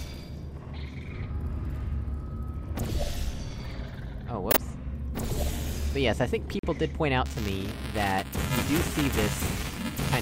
Oh, whoops. But yes, I think people did point out to me that you do see this kind